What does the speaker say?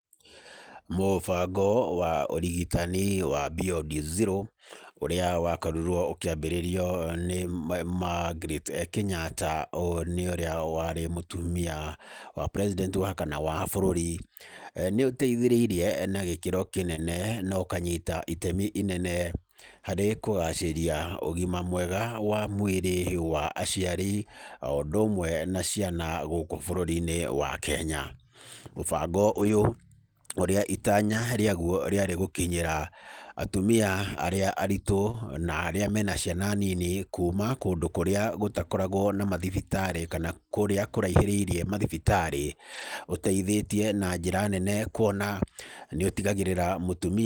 Mũbango wa ũrigitani wa Beyond Zero ũrĩa wakorirwo ũkĩambĩrĩrio nĩ Margaret Kenyatta, ũyũ nĩ ũrĩa warĩ mũtumia wa President wa kana wa bũrũri. Nĩ ũteithĩrĩirie na gĩkĩro kĩnene na ũkanyita itemi inene harĩ kũgacĩria ũgima mwega wa mwĩrĩ wa aciari o ũndũ ũmwe na ciana gũkũ bũrũri-inĩ wa Kenya. Mũbango ũyũ ũrĩa itanya rĩaguo rĩarĩ atumia arĩa aritũ na mena ciana nini kuma kũndũ kũrĩa gũtakoragwo na mathibitarĩ kana kũrĩa kũraihĩrĩirie mathibitarĩ. Ũteithĩrĩirie na njĩra nene kuona nĩ ũtigagĩrĩra mũtumia